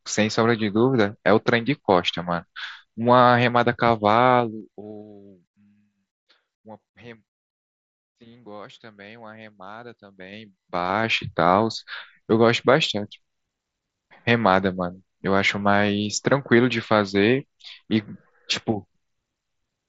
sem sombra de dúvida, é o treino de costa, mano. Uma remada a cavalo, ou hum, uma, rem- sim, gosto também, uma remada também, baixa e tal. Eu gosto bastante. Remada, mano. Eu acho mais tranquilo de fazer e. Tipo,